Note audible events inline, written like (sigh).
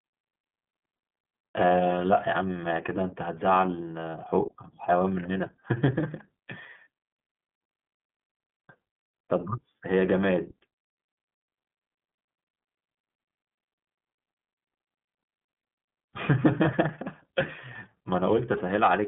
آه لا يا عم كده انت هتزعل آه، حقوق الحيوان مننا (laughs) طب بص هي جماد (laughs) ما انا قلت اسهل عليك